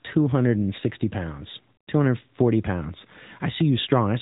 260 pounds, 240 pounds. I see you strong. I